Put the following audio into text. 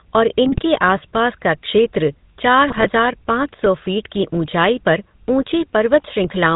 और इनके आसपास का क्षेत्र चार हज़ार पाँच सौ फीट की ऊँचाई पर ऊँची पर्वत श्रृंखलाओं